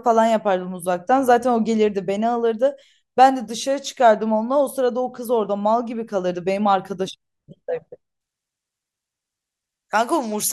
falan yapardım uzaktan. Zaten o gelirdi beni alırdı. Ben de dışarı çıkardım onunla. O sırada o kız orada mal gibi kalırdı. Benim arkadaşım. Kanka umursarlar